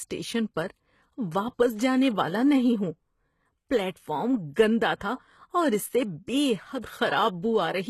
Station پر واپس جانے والا نہیں ہوں۔ پلیٹ فارم گندا تھا اور اس سے بے حد خراب بو آ رہی